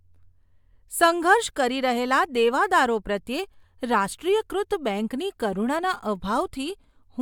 સંઘર્ષ કરી રહેલા દેવાદારો પ્રત્યે રાષ્ટ્રીયકૃત બેંકની કરુણાના અભાવથી